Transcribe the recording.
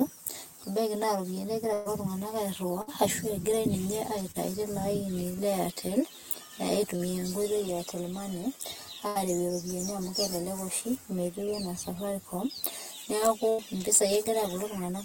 ebaiki na iropiyiani egira kulo tung'anak airhiu ashu egirai ninye aitayu tilo aeni le Airtel aitumia enkoitoi e airtel money iropiani amu kelelek oshi metiu enaa safaricom niaku impisai egira kulo tung'anak